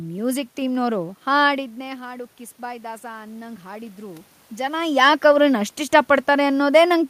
music ಟೀಮ್‌ನೋರು ಹಾಡಿದ್ನೇ ಹಾಡು ಕಿಸ್ಬಾಯ್ ದಾಸ ಅನ್ನಂಗ್‌ ಹಾಡಿದ್ರೂ ಜನ ಯಾಕ್‌ ಅವ್ರನ್‌ ಅಷ್ಟಿಷ್ಟ ಪಡ್ತಾರೆ ಅನ್ನೋದೆ ನಂಗ್‌